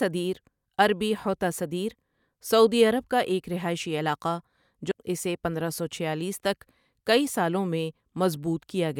سدیر عربی حوطة سدير سعودی عرب کا ایک رہائشی علاقہ جو اسے پندرہ سوچھیالیس تک کئی سالوں میں مضبوط کیا